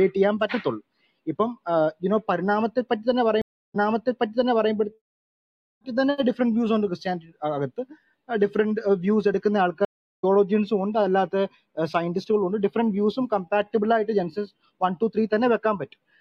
debate ചെയ്യാൻ പറ്റത്തുള്ളൂ ഇപ്പം ഇതിനോ പരിണാമത്തെ പറ്റി തന്നെ പറയുമ്പോഴത്തേക്ക് തന്നെ ഡിഫറെന്റ് വ്യൂസ് ഉണ്ട് ക്രിസ്ത്യാനിറ്റി അകത്ത് ഡിഫറെന്റ് വ്യൂസ് എടുക്കുന്ന ആൾക്കാരുണ്ട് തിയോളജിയൻസും ഉണ്ട് അല്ലാത്ത ഉണ്ട് ഡിഫറെന്റ് വ്യൂസും ആയിട്ട് ജെൻസസ് വൺ ടു ത്രീ തന്നെ വെക്കാൻ പറ്റും